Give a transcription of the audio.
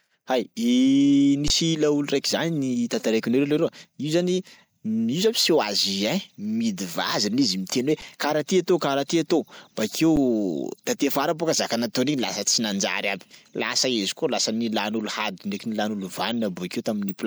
Hay, nisy laolo zany tantaraiko anareo leroa, io zany m- io zany miseho azy ein mihidy vazana izy miteny hoe karaha ty atao karaha ty atao bakeo taty afara bôka zaka nataony iny lasa tsy nanjary aby lasa izy koa lasa nilan'olo hady ndraiky nilan'olo vanina bakeo tamin'io